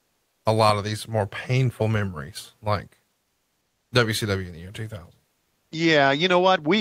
a lot of these more painful memories, like WCW in the year 2000. Yeah, you know what? We